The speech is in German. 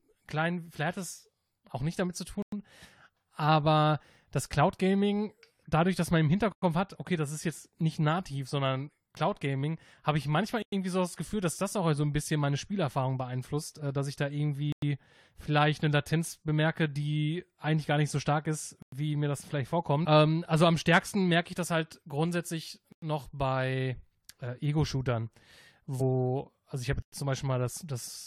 kleinen, vielleicht hat es auch nicht damit zu tun. Aber das Cloud Gaming, dadurch, dass man im Hinterkopf hat, okay, das ist jetzt nicht nativ, sondern Cloud Gaming, habe ich manchmal irgendwie so das Gefühl, dass das auch so ein bisschen meine Spielerfahrung beeinflusst, äh, dass ich da irgendwie vielleicht eine Latenz bemerke, die eigentlich gar nicht so stark ist, wie mir das vielleicht vorkommt. Ähm, also am stärksten merke ich das halt grundsätzlich noch bei äh, Ego-Shootern, wo, also ich habe jetzt zum Beispiel mal das, das